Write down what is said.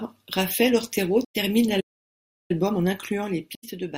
Rafael Otero termine l'album en incluant les pistes de basse.